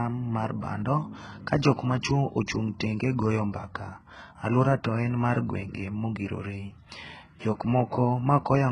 mar bando ka jok machuwo ochung' tenge goyo mbaka. Alwora to en mar gwenge mogirore. Jok moko mako